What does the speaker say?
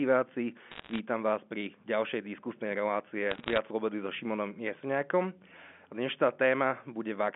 diváci. Vítam vás pri ďalšej diskusnej relácie Viac slobody so Šimonom Jesňákom. Dnešná téma bude